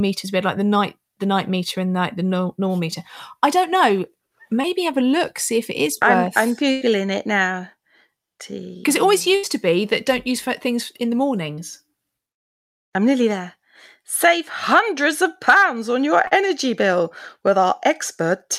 meters. We had like the night the night meter and like the normal meter. I don't know. Maybe have a look, see if it is worth. I'm, I'm googling it now. Because it always used to be that don't use things in the mornings. I'm nearly there. Save hundreds of pounds on your energy bill with our expert